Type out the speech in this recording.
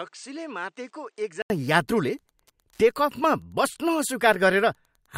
रक्सीले मातेको एक जना यात्रुले टेक अफमा बस्न अस्वीकार गरेर